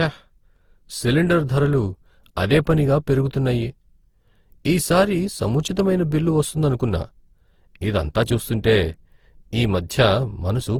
Cylinder ధరలు అదే పనిగా పెరుగుతున్నాయి. ఈసారి సముచితమైన బిల్లు వస్తుందనుకున్నా. ఇదంతా చూస్తుంటే ఈమధ్య మనసు